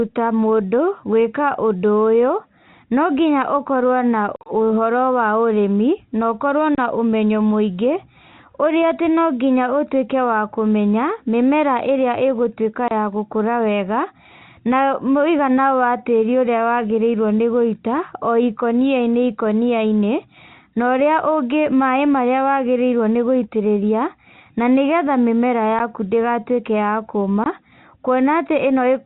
kũruta mũndũ gwĩka ũndũ ũyũ, no nginya ũkorwo na ũhoro wa ũrimi, na ũkorwo na ũmenyo mũingĩ, ũrĩa atĩ no nginya ũtuĩke wa kũmenya, mĩmera irĩa igũtuĩka ya gũkũra wega, na muigana wa tĩri ũrĩa wagĩrĩirwo nĩ guita o ikũniainĩ ikũniainĩ, na ũrĩa ũngĩ maĩ marĩa wagĩrĩirwo nĩguitĩrĩria, na nĩgetha mĩmera yaku ndĩgatuĩke ya kũma, kuona atĩ ĩno